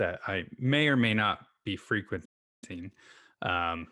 that I may or may not be frequenting. Um,